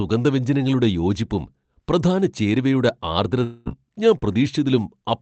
സുഗന്ധവ്യഞ്ജനങ്ങളുടെ യോജിപ്പും, പ്രധാന ചേരുവയുടെ ആർദ്രതയും ഞാൻ പ്രതീക്ഷിച്ചതിലും